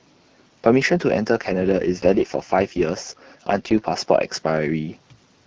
permission to enter Canada is valid for five years until passport expiry